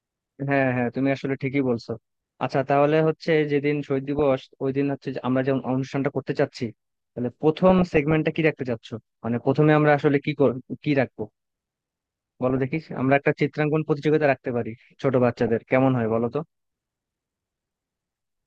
হ্যাঁ হ্যাঁ তুমি আসলে ঠিকই বলছো আচ্ছা তাহলে হচ্ছে যেদিন শহীদ দিবস ওই দিন হচ্ছে যে আমরা যেমন অনুষ্ঠানটা করতে চাচ্ছি তাহলে প্রথম সেগমেন্টটা কি রাখতে চাচ্ছ মানে প্রথমে আমরা আসলে কি কর- কি রাখবো বলো দেখিস আমরা একটা চিত্রাঙ্কন প্রতিযোগিতা রাখতে পারি ছোট বাচ্চাদের কেমন হয় বলো তো